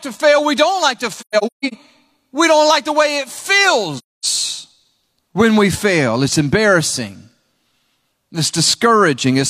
to fail, we don't like to fail. We, we don't like the way it feels when we fail. It's embarrassing, it's discouraging, it's